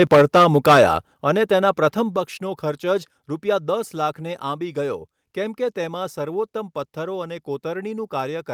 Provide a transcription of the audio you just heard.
પડતા મૂકાયા અને તેના પ્રથમ પક્ષનો ખર્ચ જ રૂ. દસ લાખને આંબી ગયો કેમ કે તેમાં સર્વોત્તમ પથ્થરો અને કોતરણીનું કાર્ય